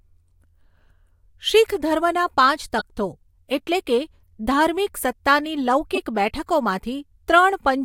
શીખ ધર્મના પાંચ તખ્તો, એટલે કે ધાર્મિક સત્તાની લૌકિક બેઠકોમાંથી ત્રણ